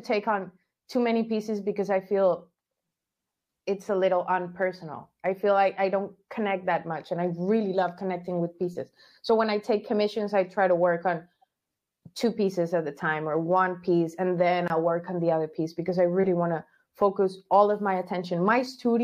take on too many pieces because I feel it's a little unpersonal. I feel like I don't connect that much, and I really love connecting with pieces. So when I take commissions, I try to work on two pieces at a time or one piece, and then I'll work on the other piece because I really want to focus all of my attention. My studio,